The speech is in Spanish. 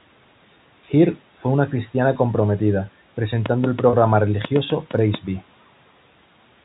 Hird fue una cristiana comprometida, presentando el programa religioso "Praise Be!